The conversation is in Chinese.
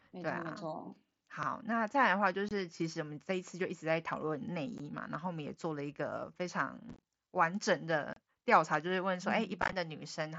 对啊，好，那再的话就是其实我们这一次就一直在讨论内衣嘛，然后我们也做了一个非常完整的调查，就是问说，哎，一般的女生她